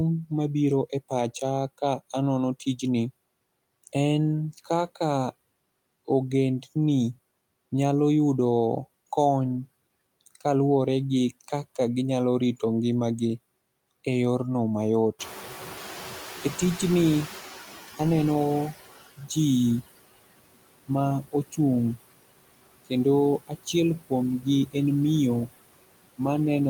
mabiro e pacha ka anono tijni, en kaka ogendni nyalo yudo kony kaluwore gi kaka ginyalo rito ngimagi e yorno mayot. E tijni aneno ji ma ochung', kendo achiel kuomgi en miyo ma nenore